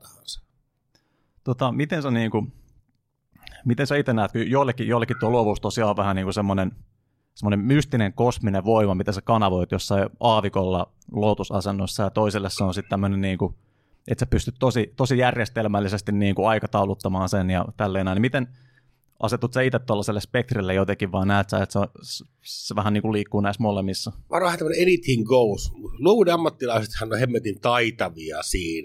tahansa. Tota, miten sä, niin kuin, miten sä itse näet, kun jollekin, jollekin tuo luovuus tosiaan on vähän niin kuin semmoinen, semmoinen mystinen kosminen voima, mitä sä kanavoit jossain aavikolla luotusasennossa ja toiselle se on sitten tämmöinen niin kuin, että sä pystyt tosi, tosi järjestelmällisesti niin kuin aikatauluttamaan sen ja tälleen näin. Niin miten asetut sä itse tuollaiselle spektrille jotenkin, vaan näet sä, että se, se vähän niin kuin liikkuu näissä molemmissa? Varmaan tämmöinen anything goes. Luovuuden ammattilaisethan on hemmetin taitavia siinä.